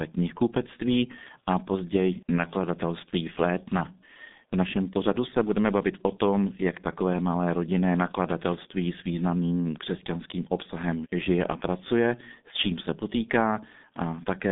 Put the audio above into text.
knihkupectví a později nakladatelství Flétna. V našem pořadu se budeme bavit o tom, jak takové malé rodinné nakladatelství s významným křesťanským obsahem žije a pracuje, s čím se potýká a také